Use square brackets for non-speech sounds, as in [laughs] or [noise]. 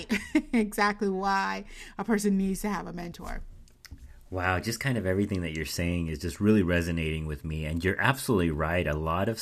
[laughs] exactly why a person needs to have a mentor. Wow, just kind of everything that you're saying is just really resonating with me and you're absolutely right. A lot of